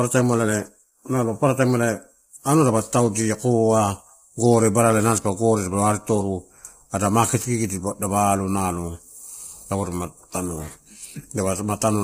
paparataim ela nalo paparataim ela anua daba tataudia koa, gore bara na dipa gore, daba lo aritotoru, market kiki daba alo nalo lago dabulama tanu, dabalama tanu